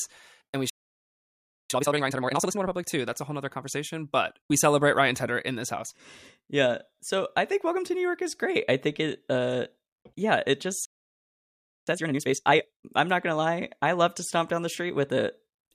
And we should all be celebrating Ryan Tedder more. And also listen to One Republic too. That's a whole other conversation, but we celebrate Ryan Tedder in this house. Yeah. So I think Welcome to New York is great. I think it uh yeah, it just says you're in a new space. I I'm not gonna lie, I love to stomp down the street with it.